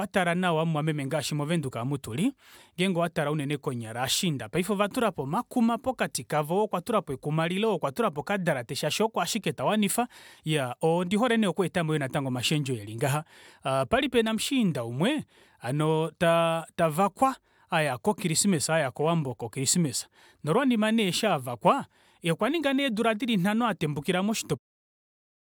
owatale nawa mumwameme ngaashi mo windhoek omo tuli ngenge owatele konyala ovashiinda ovatulapo omakuma pokati kavo ou okwatulapo ekuma lile ou okwatulapo okadalate shaashi oko ashike tawanifa iyaa ondihole yoo natango okweetamo omashendjo eli ngaha opali pena mushiinda umwe hano taaa tvakwa ayako ko chrismas aya kowambo ko chrismas nolwanima nee eshi avakwa yee okwaninga nee eedula dili nhano atembukila moshitopolwa aamo ndee